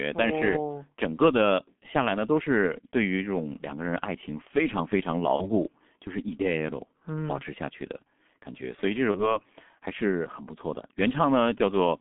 但是整个的下来呢，都是对于这种两个人爱情非常非常牢固。就是 i d e a 保持下去的感觉，所以这首还是很不错的。原唱呢叫做